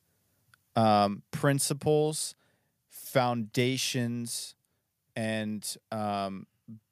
um, principles, foundations, and um,